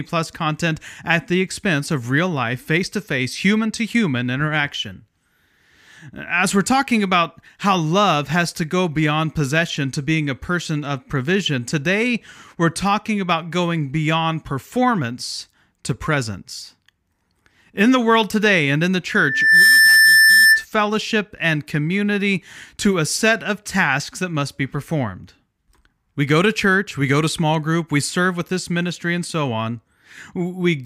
Plus content at the expense of real life, face to face, human to human interaction. As we're talking about how love has to go beyond possession to being a person of provision, today we're talking about going beyond performance to presence. In the world today and in the church, we have reduced fellowship and community to a set of tasks that must be performed. We go to church, we go to small group, we serve with this ministry, and so on. We